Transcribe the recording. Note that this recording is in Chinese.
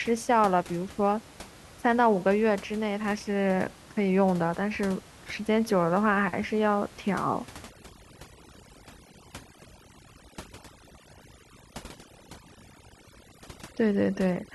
失效了，比如说三到五个月之内他是可以用的，但是时间久了的话还是要调。对对对，